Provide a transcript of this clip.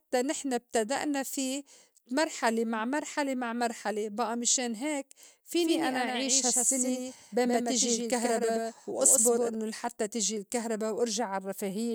نحن ابتدأنا في مرحلة مع مرحلة مع مرحلة بئى مِشان هيك فيني أنا عيش هالسّنة بين ما تيجي الكهربا وأصبُر إنّو لحتّى تجي الكهربا وارجع عالرّفاهيّة